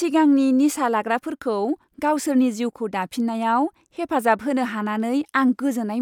सिगांनि निसा लाग्राफोरखौ गावसोरनि जिउखौ दाफिन्नायाव हेफाजाब होनो हानानै आं गोजोन्नाय